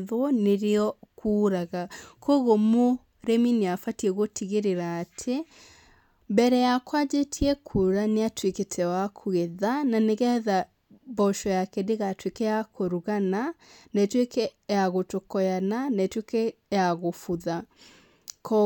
nĩ rĩo kuraga. Kũguo mũrĩmi nĩ abatiĩ gũtigĩrĩra atĩ, mbere ya kwanjĩtie kuura nĩ atuĩkĩte wa kũgetha, na nĩgetha mboco yake ndĩgatuĩke ya kũrugana, na ĩtuĩke ya gũtokoyana, na ĩtuĩke ya gũbutha.